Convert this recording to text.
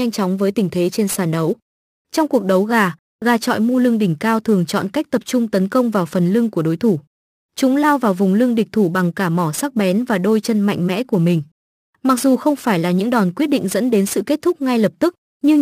nhanh chóng với tình thế trên sàn đấu. Trong cuộc đấu gà, gà trọi mu lưng đỉnh cao thường chọn cách tập trung tấn công vào phần lưng của đối thủ. Chúng lao vào vùng lưng địch thủ bằng cả mỏ sắc bén và đôi chân mạnh mẽ của mình. Mặc dù không phải là những đòn quyết định dẫn đến sự kết thúc ngay lập tức, nhưng